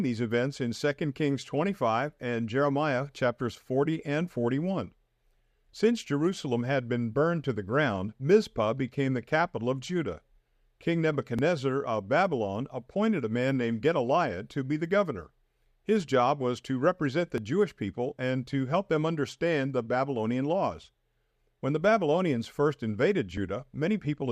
these events in 2 Kings 25 and Jeremiah chapters 40 and 41. Since Jerusalem had been burned to the ground, Mizpah became the capital of Judah. King Nebuchadnezzar of Babylon appointed a man named Gedaliah to be the governor. His job was to represent the Jewish people and to help them understand the Babylonian laws. When the Babylonians first invaded Judah, many people